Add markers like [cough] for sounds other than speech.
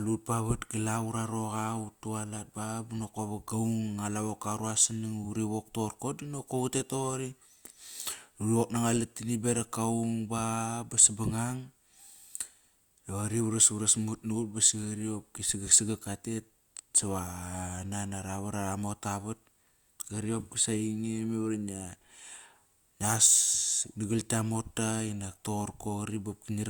Kalut pavot gal ak ura roqa utualat ba, ba nakop [unintelligible] anga lavoka qaru asnang uri wok toqorka dinokop utet toqori, Uri wok nanga latini berakaung ba, ba sabangbang, da qari varasvaras mat na ut baso qori sagak, sagak ka tet sava ara vat ara mota aravat Qari qopsa ainge memar ingia ngias nagal gia mota inak toqorko qari bop ngi